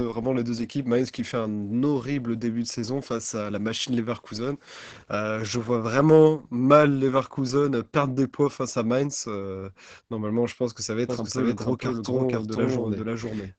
vraiment les deux équipes. Mayence qui fait un horrible début de saison face à la machine Leverkusen. Euh, je vois vraiment mal Leverkusen perdre des poids face à Mainz. Euh, normalement, je pense que ça va être un peu le gros carton de la journée.